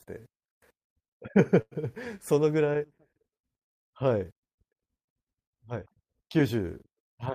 して、そのぐらい、はい、はい、九州、は